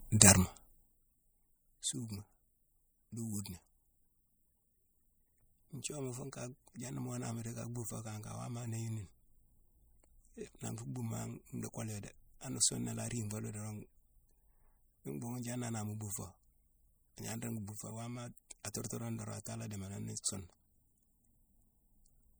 darma, suuma, di wuudena. Nthiuwama fune ka-jani mo mu nan mi ka bhuu fo kan kan wama anéyini ni. Nangh fu bhuuma ndhii koléyé dé. Anni suuna la riigh fa dorong, nii mbhuughune jaana anama buu fo, agnan ringi bhuu fo. Waama a turturani dorong, atala déminna ni suuna.